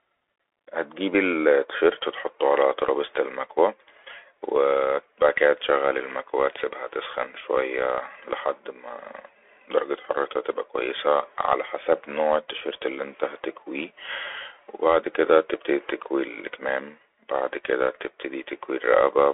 هتجيب تشيرت وتحطه على طرابست المكوة وبعد كده تشغل المكوة تسبها تسخن شوية لحد ما درجة حرارتها تبقى كويسه على حسب نوع التشيرت اللي انت هتكويه وبعد كده تبتدي تكوي الكمام وبعد كده تبتدي تكوي الرئبه